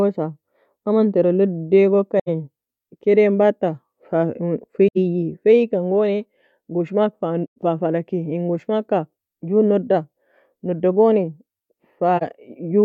aman teri log daigokani, keday en bata fa faiye Faiyokani, in goshmag fa fala kee, in goshmag ka goo noda, noda gooni fa